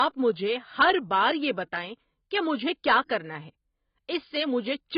آپ مجھے ہر بار یہ بتائیں کہ مجھے کیا کرنا ہے۔ اس سے مجھے